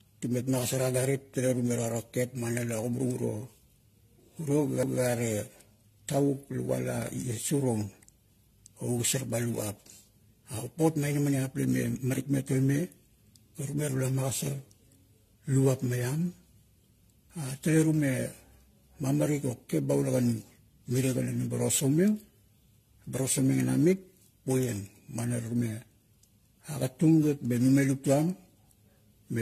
tumet magasar agarit tale rume ruaro kakep, muana la ogimarung uro, uro gare tavuk la vala iesu roun o ugosar ma luvap. Papot ma inamaniap la ime mirikmeng toime ga rume mamarik o kakep ba, ula kanu, mirie kan namo tosoumeng, ba tosoumeng a namip, puoieng. Muana la rume agatung gat me numeulup tuam, me